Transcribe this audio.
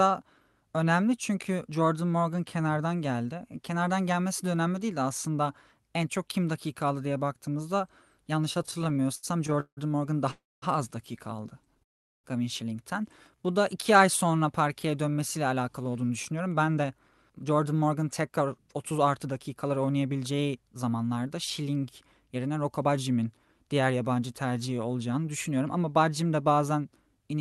önemli çünkü Jordan Morgan kenardan geldi. Kenardan gelmesi de önemli değildi aslında. En çok kim dakika aldı diye baktığımızda yanlış hatırlamıyorsam Jordan Morgan daha az dakika aldı Gavin Schilling'ten. Bu da iki ay sonra parkeye dönmesiyle alakalı olduğunu düşünüyorum. Ben de Jordan Morgan tekrar 30 artı dakikalar oynayabileceği zamanlarda Schilling yerine Rocco Baggim'in diğer yabancı tercihi olacağını düşünüyorum. Ama Baggim de bazen